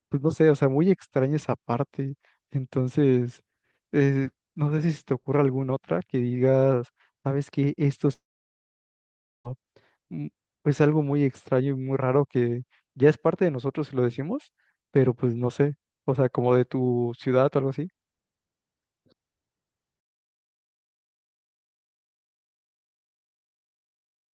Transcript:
pues no sé, o sea, muy extraña esa parte. Entonces, eh, no sé si se te ocurre alguna otra que digas, sabes que esto mm, pues algo muy extraño y muy raro que ya es parte de nosotros si lo decimos, pero pues no sé, o sea, como de tu ciudad o algo así.